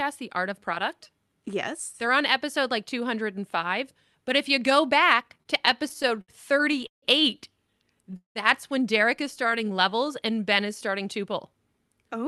The Art of Product. Yes, they're on episode like 205. But if you go back to episode 38, that's when Derek is starting levels and Ben is starting tuple.